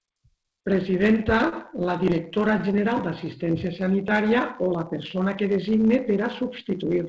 Presidenta: la directora general d'Assistència Sanitària o la persona que designe per a substituir-la.